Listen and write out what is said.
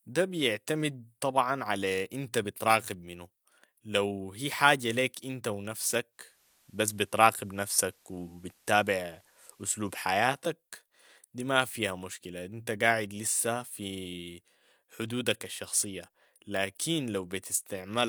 ده بيعتمد طبعا على انت بتراقب منو، لو هي حاجة ليك انت و نفسك بس بتراقب نفسك و بتتابع أسلوب حياتك دي ما فيها مشكلة، انت قاعد لسه في حدودك الشخصية، لكن لو بتستعملها